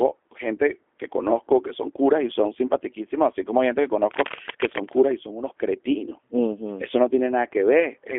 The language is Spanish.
gente que conozco que son curas y son simpatiquísimos, así como hay gente que conozco que son curas y son unos cretinos. Eso no tiene nada que ver. Es,